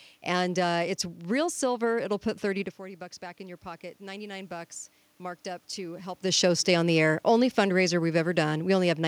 and uh, it's real silver. It'll put thirty to forty bucks back in your pocket. Ninety nine bucks marked up to help this show stay on the air. Only fundraiser we've ever done. We only have